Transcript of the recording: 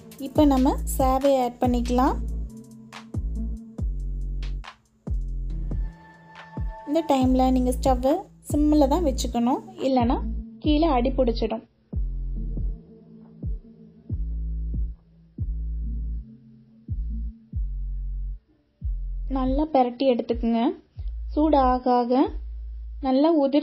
இப்போ நம்ம சேவையை ஆட் பண்ணிக்கலாம் இந்த டைமில் நீங்கள் ஸ்டவ்வு சிம்மில் தான் வச்சுக்கணும் இல்லைனா கீழே அடி பிடிச்சிடும் நல்லா பெரட்டி எடுத்துக்கோங்க சூடு ஆக ஆக நல்லா உதிரி